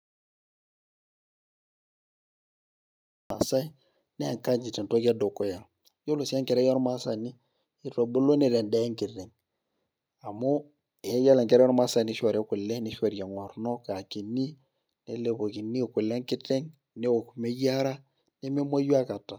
naa enkayit entoki edukuya. iyiolo sii enkerai rmasani itubuluni te daa enkiteng amu iyiiolo enkerai ormaasani ishori kule, eng'orno aakinyi. nelepokini kule enkiteng',neok meyiara, nemeuoi aikata.